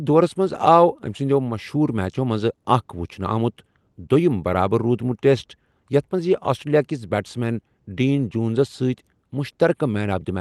دورَس منٛز آو أمہِ سندِیو مشہوٗر میچو منزٕ اكھ ؤچھنہٕ آمُت، دۄیِم برابر روٗدمُت ٹیسٹ، یَتھ منٛز یہِ آسٹریلیا كِس بیٹٕس مین ڈین جونزَس سۭتۍ مُشترقہٕ مین آف دی